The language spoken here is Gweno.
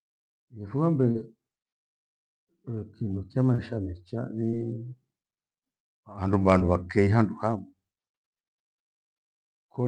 Jifwembe, wewe kindo cha maisha mecha nii, ahandu vandu vakiha handu hamu.